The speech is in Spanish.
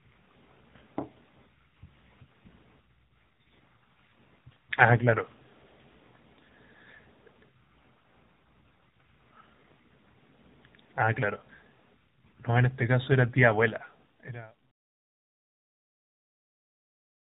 Ah, claro, ah, claro. No, en este caso era tía abuela. Era uno de las, una hermana de mi abuela,